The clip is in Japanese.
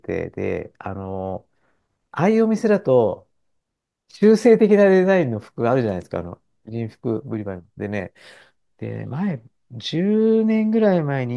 て、で、あの、ああいうお店だと、中性的なデザインの服があるじゃないですか、あの、人服売り場でね。で、前、10年ぐらい前に